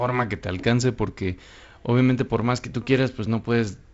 forma que te alcance, porque obviamente por más que tú quieras, pues no puedes